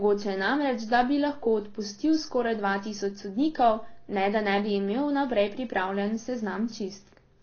Nemogoče je namreč, da bi lahko odpustil skoraj dva tisoč sodnikov, ne da ne bi imel vnaprej pripravljen seznam čistk.